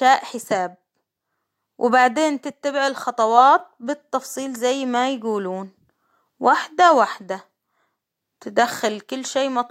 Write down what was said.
حساب، وبعدين تتبع الخطوات بالتفصيل زي ما يقولون، واحدة واحدة، تدخل كل شيء